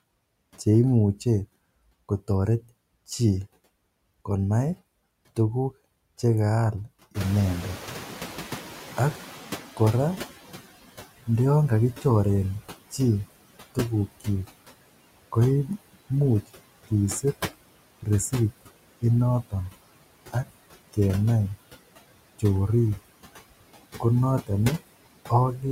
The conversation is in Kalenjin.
cheimuche kotoret chii konai tukuk chekaal inendet ak kora ndo yoon kakichoren kii tukukyik ko imuch kisib risit initon kenai chorik ko noton okere